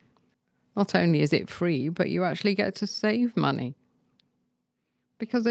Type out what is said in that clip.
Not only is it free, but you actually get to save money. Because